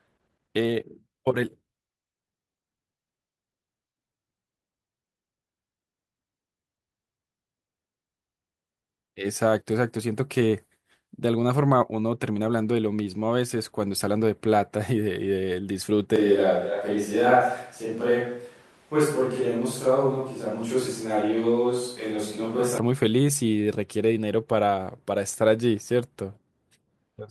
eh, por el... Exacto, exacto. Siento que de alguna forma uno termina hablando de lo mismo a veces cuando está hablando de plata y, de- y del disfrute y de la, de la felicidad. Siempre, pues porque le han mostrado a uno quizá muchos escenarios en los que uno puede estar muy feliz y requiere dinero para, para estar allí, ¿cierto? Entonces,